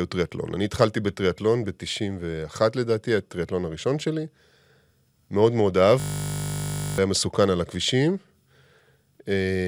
היו טריאטלון. אני התחלתי בטריאטלון ב-91 לדעתי, הטריאטלון הראשון שלי. מאוד מאוד אהבתי, היה מסוכן על הכבישים. אה,